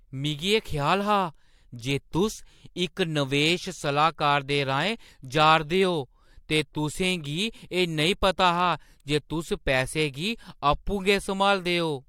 मिगी एह् ख्याल हा जे तुस इक नवेश सलाह्कार दे राहें जा 'रदे ओ ते तुसें गी एह् नेईं पता हा जे तुस पैसे गी आपूं गै सम्हालदे ओ।